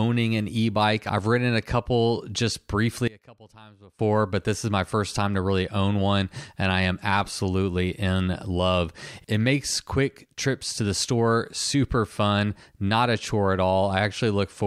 owning an e bike. I've ridden a couple just briefly a couple times before, but this is my first time to really own one. And I am absolutely in love. It makes quick trips to the store super fun, not a chore for it all. I actually look